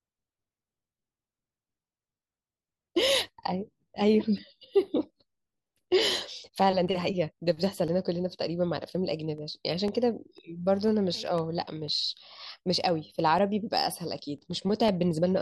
أي- ايوه فعلا دي حقيقه ده بيحصل لنا كلنا في تقريبا مع الافلام الاجنبيه عشان يعني عشان كده برضو انا مش اه لا مش مش قوي في العربي بيبقى اسهل اكيد مش متعب بالنسبه لنا